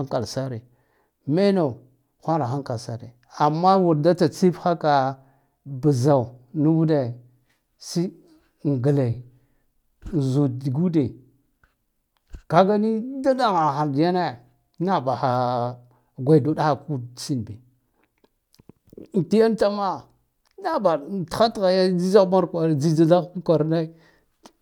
hank sare meno hwara hankal sar amma wur da tsa tsif ha ka bzzo nuvude sih angle zu dugide kaghani data haha da yane nah bahha gwaiɗu ɗahak ud tsinbi tiyan tama nhabahha thatha yan zaro mar kwarantsitsah kwarane